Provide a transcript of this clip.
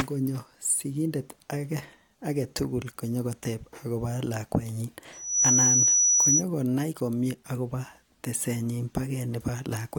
Ngonyor sigindet agetugul konyokotep akobo lakwenyin anan konyikonai komyee akoba tesenyin bogei nebo lakwet